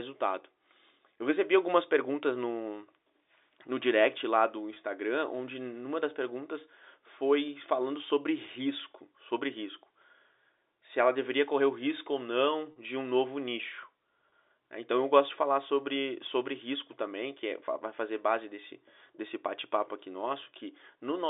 resultado. Eu recebi algumas perguntas no, no direct lá do Instagram, onde numa das perguntas foi falando sobre risco, sobre risco. Se ela deveria correr o risco ou não de um novo nicho. É, então eu gosto de falar sobre, sobre risco também, que é, vai fazer base desse, desse bate-papo aqui nosso, que no